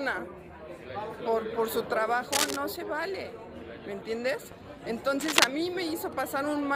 por, por su trabajo, no se vale, ¿me entiendes? Entonces a mí me hizo pasar un